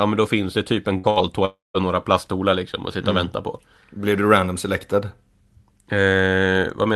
men då finns det typ en kal toalett och några plaststolar liksom att sitta mm. och vänta på. Blev du random selected? Eh, vad